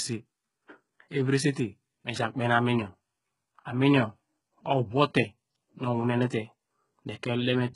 evtesete me ja kpene aminyor, aminyor ovowote owunenete baw ekel de